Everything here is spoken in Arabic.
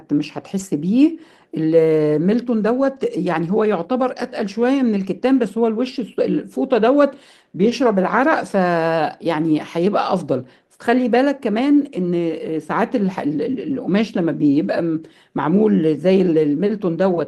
مش هتحس بيه الميلتون دوت يعني هو يعتبر اتقل شويه من الكتان بس هو الوش الس- الفوطه دوت بيشرب العرق فيعني هيبقى افضل خلي بالك كمان ان آه، ساعات الح- ال- ال- القماش لما بيبقى م- معمول زي ال- الميلتون دوت